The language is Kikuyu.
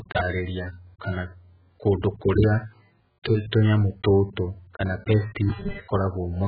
kũmũtarĩria kũndũ kũrĩa tũnyamũ tũtũ, kana pests ici cikoragwo mũno